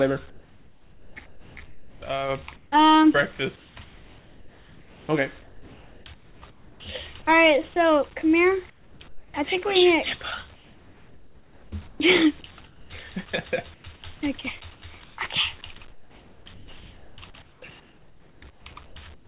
flavor? Uh, um, breakfast. Okay. All right, so come here. I, I think, think, we, need. okay. Okay.